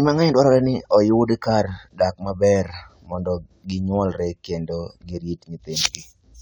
mang'eny dwarore ni oyud kar dak maber mondo ginyuolre kendo girit nyithindgi.